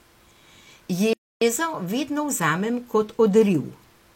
Jezo vedno vzamem kot odriv.